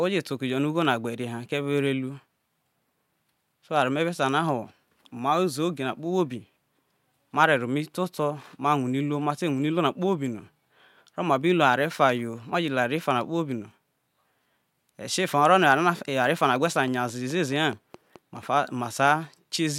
oje to oke jo no ugho na gberie na koeme wo re lu? Emo̱ no me be ta na ho mai uzoge na kpo bi mare̱ ro mi to to ma wune̱ iruo mate wune iruo na kpobi no oro no ma bi lu eware efa yo ma te lu eware na kpo bi no, eshefa o̱ro̱ no eware na gbe ta nyaze rie rie ha ma sa kie zi